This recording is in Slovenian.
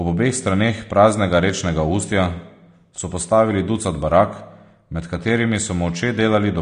obeh straneh praznega rečnega ustja so postavili ducat barak, med katerimi so molče delali do